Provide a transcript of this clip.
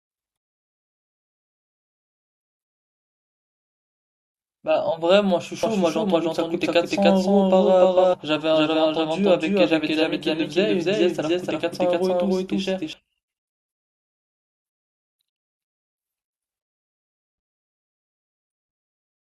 Bah, en vrai, moi, je suis chaud. Moi, j'ai entendu que ça coûtait 400 euros par, euh, par, J'avais, euh, j'avais entendu avec, j'avais des amis qui le faisaient, ils me disaient que ça leur coûtait 400 euros et tout, c'était cher.